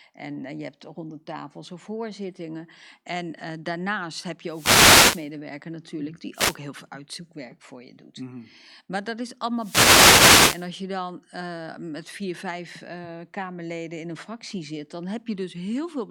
en je hebt ronde tafels of voorzittingen. En daarnaast heb je ook een beleidsmedewerker natuurlijk die ook heel veel uitzoekwerk voor je doet. Hmm. Maar dat is allemaal best veel. En als je dan met vier, vijf Kamerleden in een fractie zit, dan heb je dus heel veel